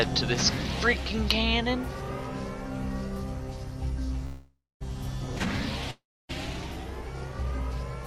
to this freaking cannon.